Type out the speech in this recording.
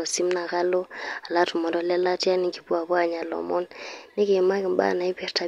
osim naa kalo alo atumore olelatia nikipuo aapuo aanya lomon. Nikiyimaki imbaa naipirta